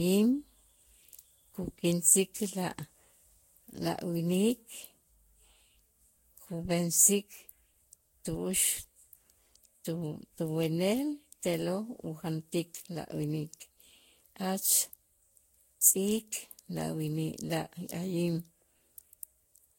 kukinsik la'- la'winik kub'ensik tu'ux tu- tu wenel te'lo' ujantik la'winik jach tz'iik la'winik la'ayim